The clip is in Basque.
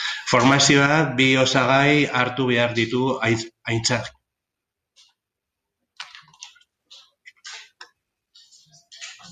Formazioak bi osagai hartu behar ditu aintzat.